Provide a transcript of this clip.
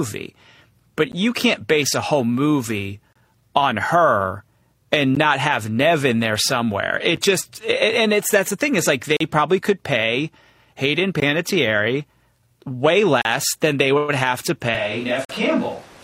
movie. But you can't base a whole movie on her and not have Neve in there somewhere. It just and it's that's the thing is like they probably could pay Hayden Panettiere way less than they would have to pay Neve Campbell